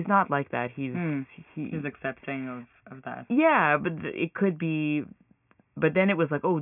not like that he's mm. he, he's accepting of of that yeah but th- it could be but then it was like oh